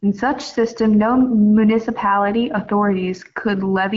such system no municipality authorities could levied